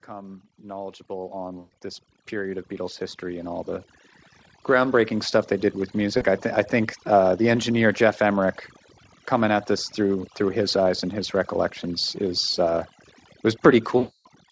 become knowledgeable on like this period of Beatles history and all the groundbreaking stuff they did with music. I, th- I think uh, the engineer Jeff Emmerich coming at this through through his eyes and his recollections is uh, was pretty cool,